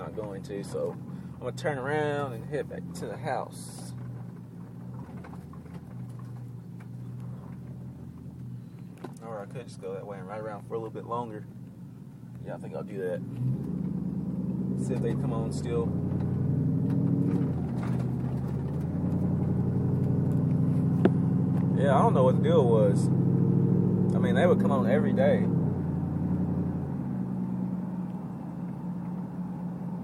not going to. So I'm gonna turn around and head back to the house. Or I could just go that way and ride around for a little bit longer. Yeah, I think I'll do that. See if they come on still. Yeah, I don't know what the deal was. I mean, they would come on every day.